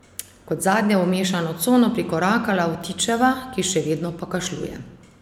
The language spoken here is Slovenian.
Kot zadnja je v mešano cono prikorakala Vtičeva, ki še vedno pokašljuje.